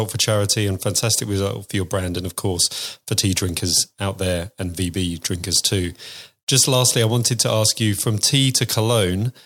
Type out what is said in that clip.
for charity and fantastic result for your brand, and of course for tea drinkers out there and VB drinkers too. Just lastly, I wanted to ask you from tea to cologne.